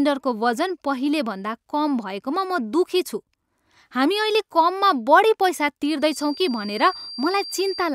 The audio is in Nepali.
सिलिन्डरको वजन पहिलेभन्दा कम भएकोमा म दुखी छु। हामी अहिले कममा बढी पैसा तिर्दैछौँ कि भनेर मलाई चिन्ता